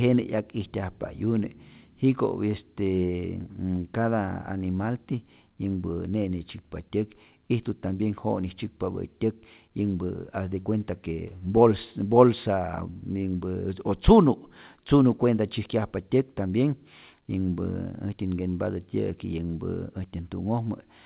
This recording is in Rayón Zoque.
jenä 'yaj ijtyajpa 'yune, jiko' est cada animalti yänhpä ne'ne tzyäkpa tyäk, ijtu tambien jo'ni tzyäkpapä'i tyäk, yänhpä has de cuenta que bols bolsa yänhpä o tzunu', tzunu kuenta tzyäjkyajpa tyäk tambien, yänhpä äjtyät nkenpatät yä'ki, yänhpä äjtyän ntu'nhojmä,